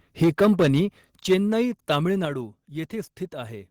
ही company Chennai Tamil Nadu येथे स्थित आहे.